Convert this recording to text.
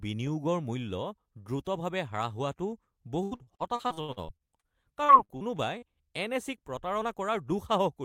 বিনিয়োগৰ মূল্য দ্ৰুতভাৱে হ্ৰাস হোৱাটো বহুত হতাশাজনক কাৰণ কোনোবাই এনএছই-ক প্ৰতাৰণা কৰাৰ দুঃসাহস